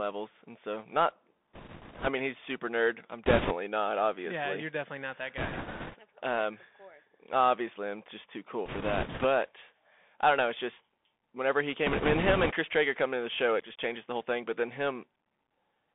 levels, and so not. I mean, he's super nerd. I'm definitely not, obviously. Yeah, you're definitely not that guy. Um, obviously, I'm just too cool for that. But I don't know. It's just whenever he came, in, when him and Chris Traeger come into the show, it just changes the whole thing. But then him